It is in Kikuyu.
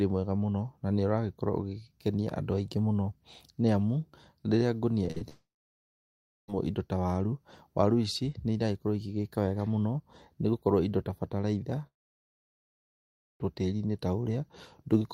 mwega mũno, na nĩ ũragĩkorwo ũgĩkenia andũ aingĩ mũno, nĩ amu rĩrĩa ngũnia ici kĩndũ ta waru, waru ici nĩiragĩkorwo cĩgĩgĩka wega mũno, nĩgũkorwo indo ta bataraitha tĩriini ta ũyũ ,ndũgĩkoragwo